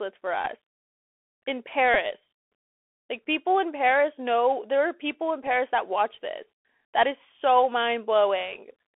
for us in Paris. Like people in Paris know there are people in Paris that watch this. That is so mind blowing.